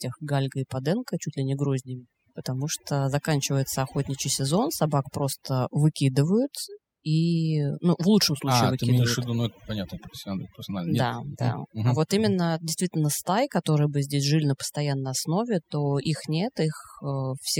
этих гальга и паденка чуть ли не груздями, потому что заканчивается охотничий сезон, собак просто выкидывают, и, ну, в лучшем случае а, выкидывают. ты имеешь в виду, ну, это понятно, это профессионально. Это профессионально. Да, нет. да. Угу. А вот именно действительно стаи, которые бы здесь жили на постоянной основе, то их нет, их э,